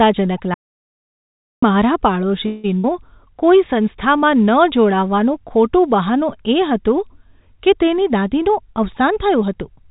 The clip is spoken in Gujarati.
ચિંતાજનક મારા પાડોશીનું કોઈ સંસ્થામાં ન જોડાવાનું ખોટું બહાનું એ હતું કે તેની દાદીનું અવસાન થયું હતું.